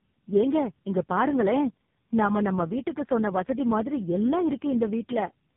ஏங்க இங்க பாருங்களே! நாம நம்ம வீட்டுக்கு சொன்ன வசதி மாதிரி எல்லாம் இருக்கு இந்த வீட்டுல